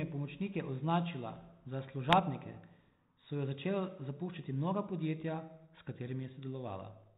je pomočnike označila za služabnike, so jo začela zapuščati mnoga podjetja, s katerimi je sodelovala.